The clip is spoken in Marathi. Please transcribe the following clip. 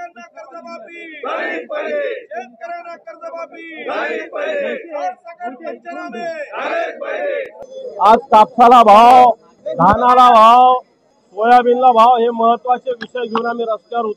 आज कापसाला भाव धानाला भाव सोयाबीनला भाव हे महत्वाचे विषय घेऊन आम्ही रस्त्यावर